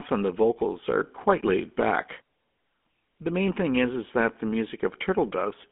often the vocals are quite laid back. The main thing is, is that the music of Turtledoves